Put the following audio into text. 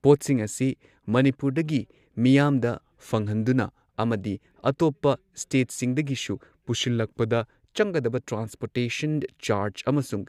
ꯄꯣꯠꯁꯤꯡ ꯑꯁꯤ ꯃꯅꯤꯄꯨꯔꯗꯒꯤ ꯃꯤꯌꯥꯝꯗ ꯐꯪꯍꯟꯗꯨꯅ ꯑꯃꯗꯤ ꯑꯇꯣꯞꯄ ꯁ꯭ꯇꯦꯠꯁꯤꯡꯗꯒꯤꯁꯨ ꯄꯨꯁꯤꯜꯂꯛꯄꯗ ꯆꯪꯒꯗꯕ ꯇ꯭ꯔꯥꯟꯁꯄꯣꯔꯇꯦꯁꯟ ꯆꯥꯔꯖ ꯑꯃꯁꯨꯡ